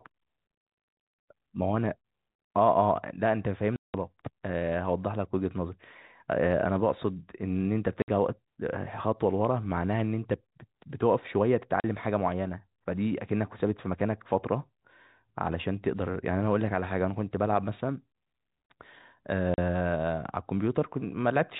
ما هو انا اه اه لا انت فاهمني غلط آه هوضح لك وجهه نظري آه انا بقصد ان انت بترجع وقت آه، خطوه لورا معناها ان انت بت- بتقف شويه تتعلم حاجه معينه فدي اكنك ثابت في مكانك فتره علشان تقدر يعني انا اقول لك على حاجه انا كنت بلعب مثلا آه على الكمبيوتر كنت ما لعبتش